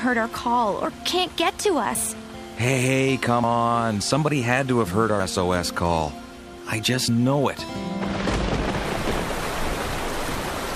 heard our call or can't get to us? Hey, hey, come on. Somebody had to have heard our SOS call. I just know it.